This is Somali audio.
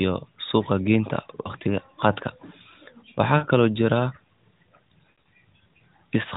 iyo suuq geynta khaatka. Waxaa kaloo jira